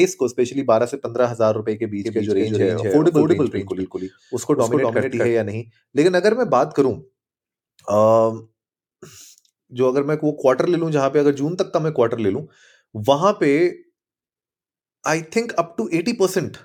को स्पेशली बारह से पंद्रह हज़ार रुपये के बीच के जो रेंज है अफोर्डेबल रेंज बिल्कुल ही उसको डोमिनेट करती है या नहीं लेकिन अगर मैं बात करूँ जो अगर मैं वो क्वार्टर ले लूँ जहाँ पे अगर जून तक का मैं क्वार्टर ले लूँ वहाँ पे I think up to eighty percent